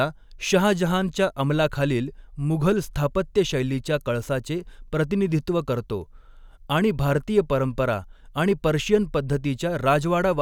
शहाजहानच्या अमलाखालील मुघल स्थापत्यशैलीच्या कळसाचे प्रतिनिधित्व करतो आणि भारतीय परंपरा आणि पर्शियन पद्धतीच्या राजवाडा